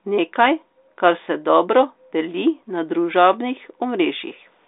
nekaj, kar se dobro deli na družabnih omrežjih.